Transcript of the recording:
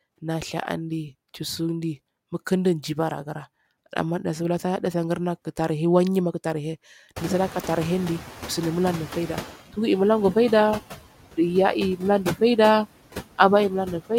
nashar anda jusundi mukindi ga ngarimu gi nashar anda jusundi mukundi jibara gara amma ndaso yesa darguma wutahe wanyi mutarhe, ndubo tarhe ndu mulhare fada gi yaye nul haru faida abye amhari